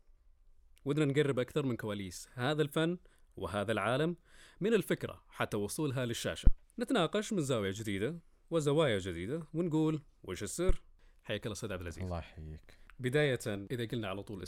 ودنا نقرب أكثر من كواليس هذا الفن وهذا العالم من الفكرة حتى وصولها للشاشة نتناقش من زاوية جديدة وزوايا جديدة ونقول وش السر؟ حياك الله استاذ عبد العزيز الله يحييك بداية إذا قلنا على طول